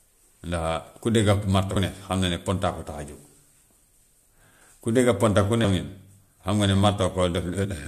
Ndax ku dégga marto ne xam na ne ponta ko tax a jóg, ku dégga ponta ku ne tamit xam nga ne marto ko def